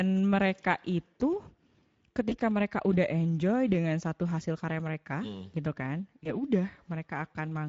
Dan mereka itu ketika mereka udah enjoy dengan satu hasil karya mereka mm. gitu kan ya udah mereka akan